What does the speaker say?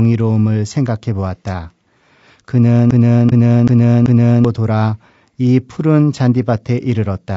경이로움을 생각해 보았다. 그는 돌아 이 푸른 잔디밭에 이르렀다.